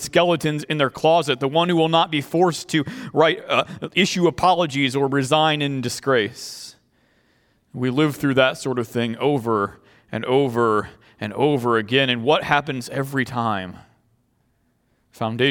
skeletons in their closet, the one who will not be forced to write, uh, issue apologies or resign in disgrace. We live through that sort of thing over and over and over again. And what happens every time? Foundations